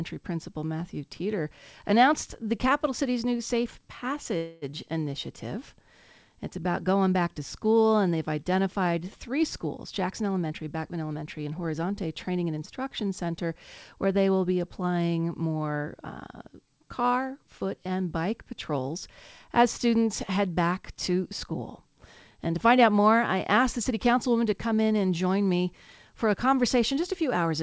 Principal Matthew Teeter announced the capital city's new Safe Passage initiative. It's about going back to school, and they've identified three schools Jackson Elementary, Backman Elementary, and Horizonte Training and Instruction Center, where they will be applying more uh, car, foot, and bike patrols as students head back to school. And to find out more, I asked the city councilwoman to come in and join me for a conversation just a few hours